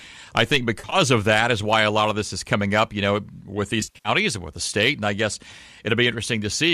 I think because of that is why a lot of this is coming up, you know, with these counties and with the state. And I guess it'll be interesting to see